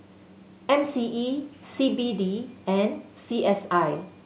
M C E C B D and C S I